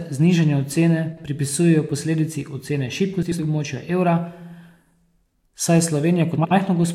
znižanje ocene pripisujejo posledici ocene šibkosti območja evra, saj Slovenija kot majhno